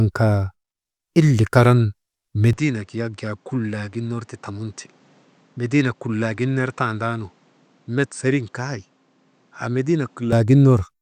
kaa ili karan mediinek yak jaa kulak gin ner ti tamun te, mediinek kulak gin ner tandaanu met feriŋ kay haa mediinek kulak gin ner